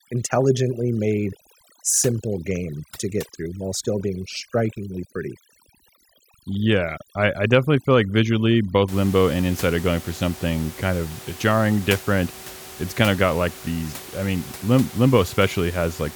intelligently made simple game to get through while still being strikingly pretty. Yeah, I, I definitely feel like visually both Limbo and Inside are going for something kind of jarring, different, it's kind of got like these i mean Lim- limbo especially has like